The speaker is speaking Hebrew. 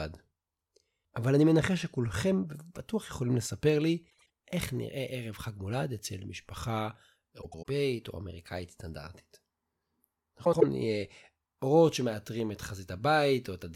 אבל אני מנחש שכולכם בטוח יכולים לספר לי איך נראה ערב חג מולד אצל משפחה אירופאית או אמריקאית סטנדרטית. נכון, אורות שמאתרים את חזית הבית או את